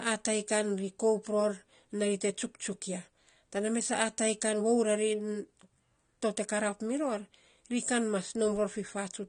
atai kan ri koup ror ana ri te tsuktsuk ya, tana mes a atai kan to vou rari te karap miror ri kan mas nom ror fifatsuts